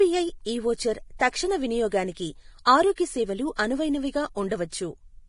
UPI e voucher తక్షణ వినియోగానికి ఆరోగ్య సేవలు అనువైనవిగా ఉండవచ్చు.